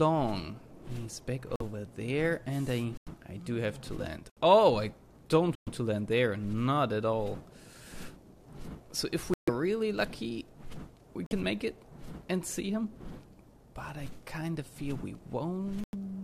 long. He's back over there and I, I do have to land. Oh, I don't want to land there, not at all. So if we really lucky, we can make it and see him. But I kind of feel we won't